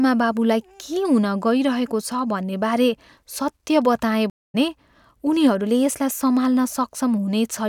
आमाबाबुलाई के हुनगइरहेको छ भन्ने बारे सत्य बताएँ भने, उनीहरूले यसलाई सम्हाल्न सक्षम हुने